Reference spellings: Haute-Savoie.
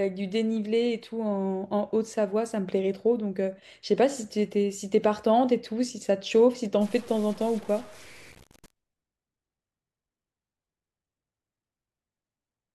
avec du dénivelé et tout en, en Haute-Savoie, ça me plairait trop. Donc, euh, je sais pas si t'es, t'es- si t'es partante et tout, si ça te chauffe, si t'en fais de temps en temps ou quoi.